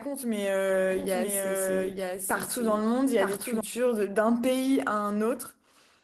compte, mais euh, il y a, c'est, c'est partout dans le monde, il y a des cultures de- d'un pays à un autre.